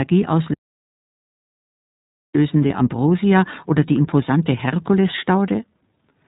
allergieauslösende Ambrosia oder die imposante Herkulesstaude?